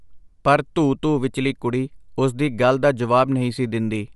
ਪਰ ਧੂ-ਧੂ ਵਿਚਲੀ ਕੁੜੀ ਉਸਦੀ ਗੱਲ ਦਾ ਜਵਾਬ ਨਹੀਂ ਸੀ ਦਿੰਦੀ.